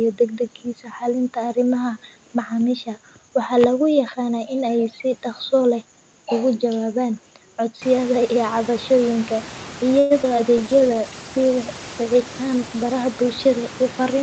iyo degdegtiisa xallinta arrimaha macaamiisha. Waxaa lagu yaqaan in ay si dhakhso leh uga jawaabaan codsiyada iyo cabashooyinka, iyadoo adeegyada sida wicitaan, baraha bulshada, iyo farriimaha